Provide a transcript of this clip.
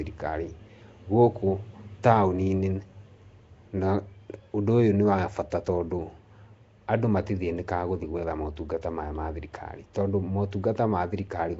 thirikari gũkũ taũni-inĩ. Na ũndũ ũyũ nĩ wa bata tondũ andũ matithĩnĩkaga gũthiĩ gwetha motungata maya ma thirikari tondũ motungata ma thirikari